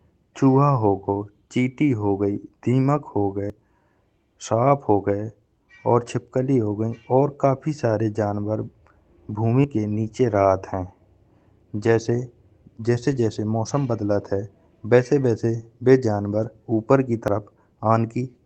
चूहा हो गा चिऊटी हो गई दीमक हो गए। साप हो गए और चिपकली हो गई और काफी सारे जनवर भूमि के नीचे राहत है। जैसे जैसे मौसम बदलत है वैसे वैसे वे जनवर ऊपर की तरफ औन की